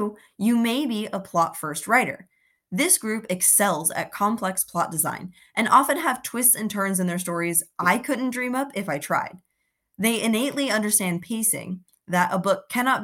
you may be a plot first writer. This group excels at complex plot design and often have twists and turns in their stories I couldn't dream up if I tried. They innately understand pacing, that a book cannot